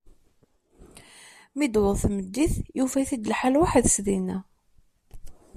Mi d-tewweḍ tmeddit, yufa-t-id lḥal weḥd-s dinna.